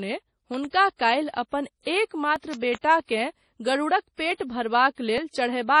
हुनका काल्हि अपन एकमात्र बेटाकेँ गरुड़क पेट भरबाक लेल चढ़यबाक